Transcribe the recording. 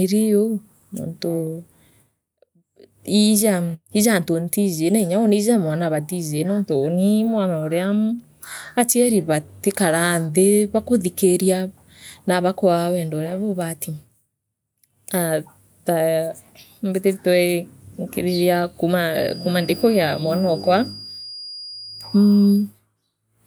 niri nontu i ii jaantu ntiji na inya uni ija mwana baatiji nontu unii ii mwaroria achiari batikaraa nthi bakuthikiria na bakwaa wendo buria buubati aa taa imbithiritwe nkithithia kuuma ndikugia mwanokwa mmh